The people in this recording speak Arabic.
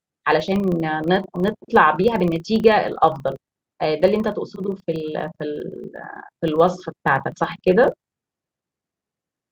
علشان نط- نطلع بيها بالنتيجة الافضل آه، ده اللي انت تقصده في ال في ال في الوصفة بتاعتك صح كده